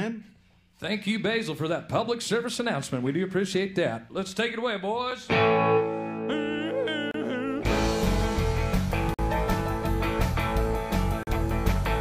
Brian. Thank you, Basil, for that public service announcement. We do appreciate that. Let's take it away, boys.